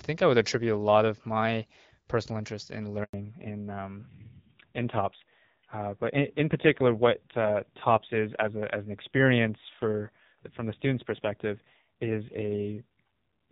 think i would attribute a lot of my personal interest in learning in um, in tops uh, but in, in, particular what uh, tops is as, a, as an experience for from the student's perspective is a